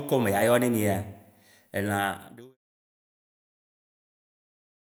nyikɔ meya yɔnemie ya, elã ɖe wo yɔna be ace, le miagbɔ